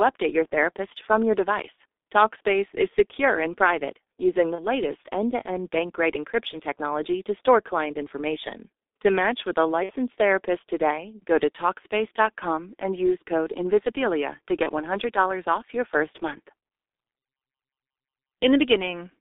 update your therapist from your device. Talkspace is secure and private, using the latest end to end bank grade encryption technology to store client information. To match with a licensed therapist today, go to Talkspace.com and use code Invisibilia to get $100 off your first month. In the beginning,